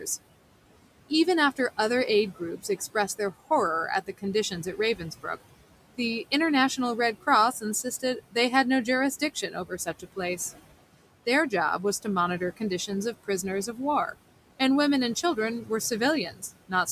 Even after other aid groups expressed their horror at the conditions at Ravensbrück, the International Red Cross insisted they had no jurisdiction over such a place. Their job was to monitor conditions of prisoners of war, and women and children were civilians, not